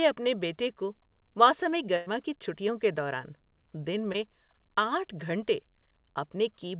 اپنے بیٹے کو موسم گرما کی چھٹیوں کے دوران دن میں آٹھ گھنٹے اپنے کی